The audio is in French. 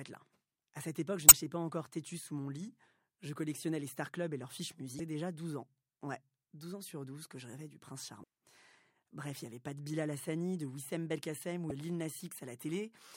là. À cette époque, je cachais pas encore têtu sous mon lit. Je collectionnais les Star Club et leurs fiches musique, faisait déjà 12 ans. Ouais, 12 ans sur 12 que je rêvais du prince charmant. Bref, il n'y avait pas de Bilal Hassani, de Wissem Belkacem ou Lil Nas à la télé.